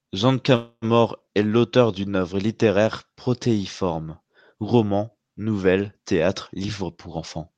Janka Maur est l'auteur d'une œuvre littéraire protéiforme: romans, nouvelles, théâtre, livres pour enfants...